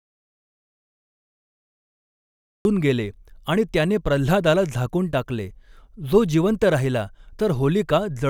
आगीचा उडून गेले आणि त्याने प्रल्हादाला झाकून टाकले, जो जिवंत राहिला तर होलिका